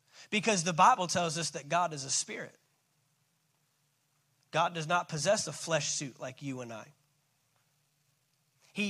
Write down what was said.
because the bible tells us that god is a spirit god does not possess a flesh suit like you and i he